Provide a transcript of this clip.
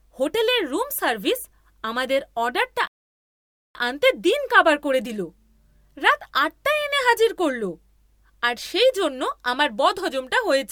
হোটেলের room service আমাদের অর্ডারটা আনতে দিন কাবার করে দিল, রাত আটটায় এনে হাজির করল আর সেই জন্য আমার বদহজমটা হয়েছে!